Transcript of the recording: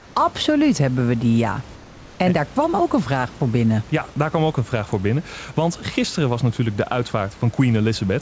Absoluut hebben we die, ja. En daar kwam ook een vraag voor binnen. Ja, daar kwam ook een vraag voor binnen. Want gisteren was natuurlijk de uitvaart van Queen Elizabeth.